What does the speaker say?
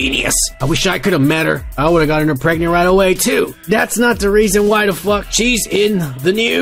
genius. I wish I could have met her. I would have gotten her pregnant right away too. That's not the reason why the fuck she's in the news